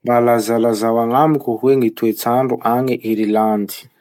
Mba lazalazao agnamiko hoe gny toetsandro agny Irilandy?